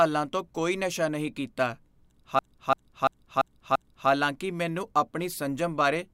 ਸਾਲਾਂ ਤੋਂ ਕੋਈ ਨਸ਼ਾ ਨਹੀਂ ਕੀਤਾ, ਹਾਲਾਂਕਿ ਮੈਨੂੰ ਆਪਣੀ ਸੰਜਮ ਬਾਰੇ